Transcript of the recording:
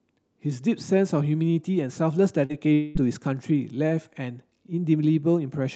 his deep sense of humility and selfless dedication to his country left an indelible impression